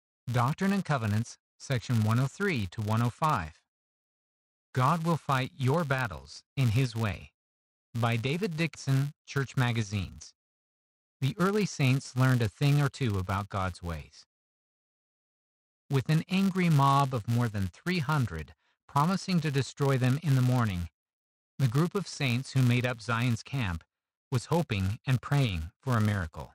Doctrine and Covenants, section 103 to 105. God will fight your battles in His way. By David Dickson, Church Magazines. The early saints learned a thing or two about God's ways. With an angry mob of more than 300 promising to destroy them in the morning, the group of saints who made up Zion's camp was hoping and praying for a miracle.